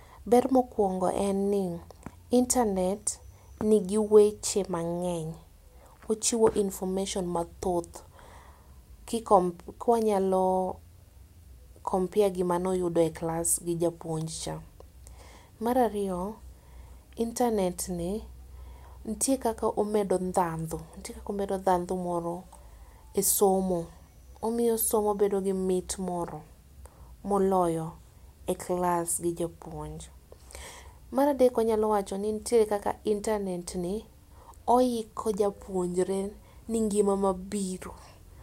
ber ma okuongo en ni internet ni gi weche mang'eny ochiwo information mathoth ka wanyalo compare gi mane oyudo e klas gi japuoj cha. Mar ariyo, internet ni nitie kaka omedo ndhadho omedo dhandho moro e somo omiyo somo bedo gi mit moro ma oloyo bedo e klas gi japuonj. Mar adek wanya wacho ni nitie kaka internet ni oiko japuonjre ne ngima mabiro